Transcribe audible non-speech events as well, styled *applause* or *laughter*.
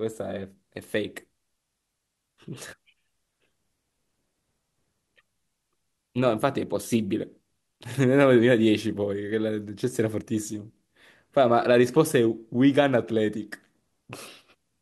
questa è, è fake. *laughs* No, infatti è impossibile. *laughs* Nel 2010 poi, che la- il Chelsea era fortissimo. Poi, ma la risposta è Wigan Athletic.